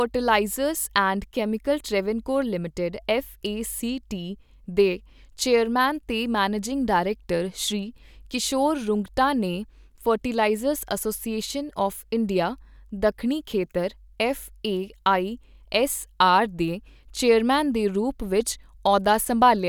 fertilisers and chemicals Travancore limited F A C T ਦੇ chairman ਤੇ managing director, Shri Kishor Rungta ਨੇ fertilisers association of India, ਦੱਖਣੀ ਖੇਤਰ F A I S R ਦੇ chairman ਦੇ ਰੂਪ ਵਿੱਚ ਅਹੁਦਾ ਸੰਭਾਲਿਆ